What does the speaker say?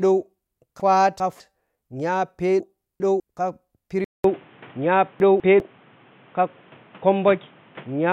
kafɛɛɗow nyafɛɛɗow ka khumbhuk nya